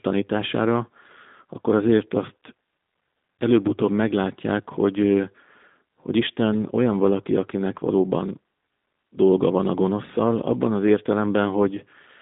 tanítására, akkor azért azt előbb-utóbb meglátják, hogy, hogy Isten olyan valaki, akinek valóban dolga van a gonoszszal, abban az értelemben, hogy,